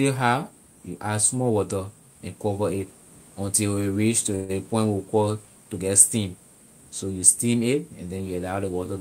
hard you add small water and cover it until a will reach to a point we call to get stem so you stem it and then you allow ley water